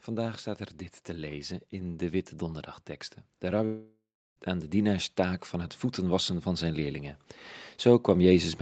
Vandaag staat er dit te lezen in de Witte Donderdagteksten. De rabbi aan de dienaarstaak van het voetenwassen van zijn leerlingen. Zo kwam Jezus